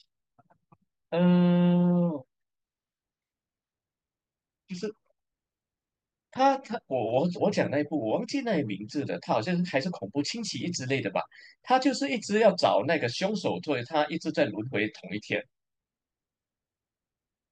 嗯、他他我我我讲那一部我忘记那个名字了，他好像是还是恐怖侵袭一之类的吧。他就是一直要找那个凶手，作为他一直在轮回同一天。